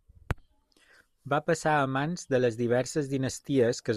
Va passar a mans de les diverses dinasties que